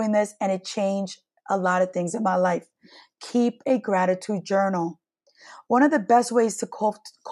this and it changed a lot of things in my life. Keep a gratitude journal. One of the best ways to cult-